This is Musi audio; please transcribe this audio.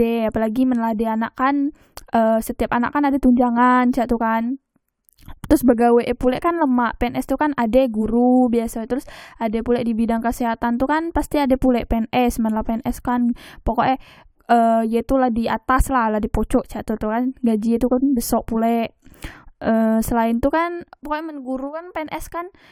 ade apelagi man la ade anak kan e setiap anak kan ade tunjangan cak tu kan terus begawek e pulek kan lemak pns tu kan ade guru biaso terus ade pulek di bidang kesehatan tu kan pasti ade pulek pns men la pns kan pokok e eye tu la diatas la la di poco cak tu tu kan gajie tu pun besok pulek e selaen tu kan pokok ekan men guru kan pns kan